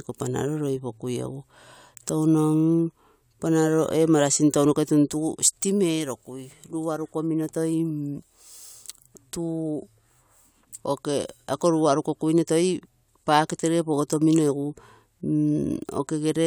iko penedol loi pokui egu touno mm ee marasin tounoke tuntugu egustim erokui. Luu arukamino toi tuu, oke luu aniko kuine toi paketegere pogotomino okegere